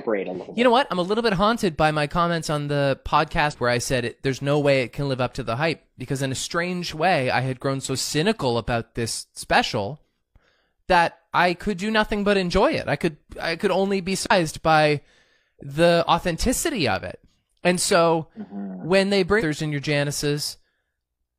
a little. You know what? I'm a little bit haunted by my comments on the podcast where I said it, there's no way it can live up to the hype because, in a strange way, I had grown so cynical about this special that I could do nothing but enjoy it. I could I could only be surprised by the authenticity of it. And so mm-hmm. when they bring Gunthers and your Janices,